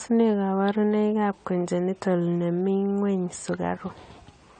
nee kabarunoik ap konjenitol nemiing ngweny sukaruk?